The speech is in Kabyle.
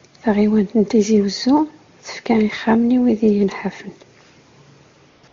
Taɣiwant n Tizi wezzu tefka ixxamen i wid yenḥafen.